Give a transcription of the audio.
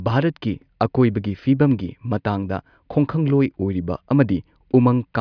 ꯚꯥꯔꯠꯀꯤ ꯑꯀꯣꯏꯕꯒꯤ ꯐꯤꯚꯝꯒꯤ ꯃꯇꯥꯡꯗ ꯈꯣꯡꯈꯪꯂꯣꯏ ꯑꯣꯏꯔꯤꯕ ꯑꯃꯗꯤ ꯎꯃꯪ